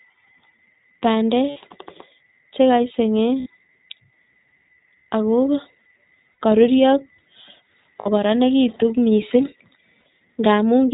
Bandek chekoisengeng ako koruryoo koronekitun missing, ngamun